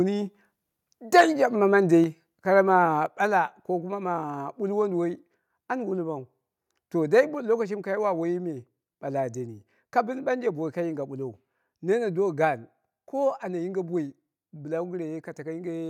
wuni dai jaɓɨmani dai kara ma bala ko kuma ma ɓul wonduwoi an wulamau. Bo dai bo lokashim kai wa woiyi me ɓala a deni, ka ɓɨni ɓanje bo woi yinga ɓullou nene do gaan ko anya yinge boi bɨlawu gɨrewe a kako yinge